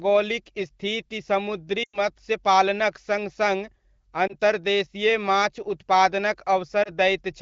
भौगोलिक स्थिति समुद्री मत्स्य पालनक सङ्ग सङ्ग अन्तर्देशीय माछ उत्पादनक अवसर दैत